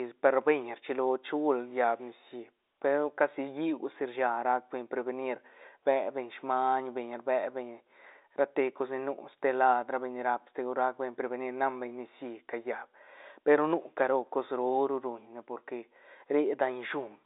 per beñ rchilo chul riab nicií pe ru casi lliú si rcha rac beñ prebenir rbe beñ smaiñ beñ rbe beñ ra te cos ni nu ste laad ra beñ ni rap segun rap beñ prevenir nan beñ nicií callab per nu caro cos roo ru ruñne porque re daiñ shunk